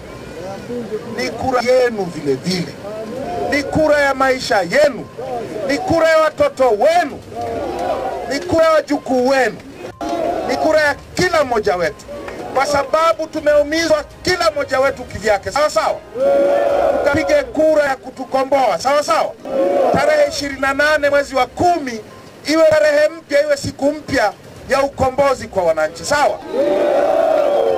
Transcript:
ni kura yenu vile vile. Ni kura ya maisha yenu, ni kura ya watoto wenu, ni kura ya wajukuu wenu, ni kura ya kila mmoja wetu, kwa sababu tumeumizwa kila mmoja wetu kivyake. Sawa sawa, tukapige kura ya kutukomboa. Sawa sawa, tarehe 28 mwezi wa kumi iwe tarehe mpya, iwe siku mpya ya ukombozi kwa wananchi. Sawa,